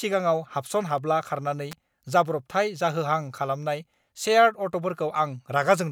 सिगाङाव हाबसन-हाब्ला खारनानै जाब्रबथाय जाहोहां खालामनाय शेयार्ड अट'फोरखौ आं रागा